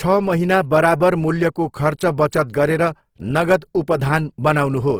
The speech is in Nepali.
छ महिना बराबर मूल्यको खर्च बचत गरेर नगद उपधान बनाउनुहोस्।